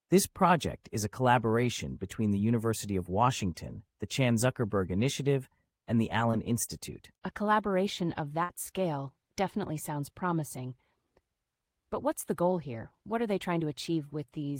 This project is a collaboration between the University of Washington, the Chan Zuckerberg Initiative, and the Allen Institute. A collaboration of that scale definitely sounds promising. But what's the goal here? What are they trying to achieve with these